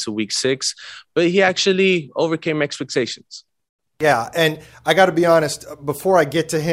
week six, but he actually overcame expectations. Yeah, and I got to be honest. Before I get to